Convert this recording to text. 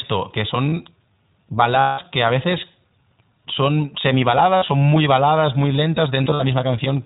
esto, que son baladas que a veces son semibaladas, son muy baladas, muy lentas, dentro de la misma canción